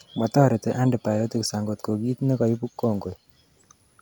motoreti antibiotics angot ko kiit nekoibu kongoi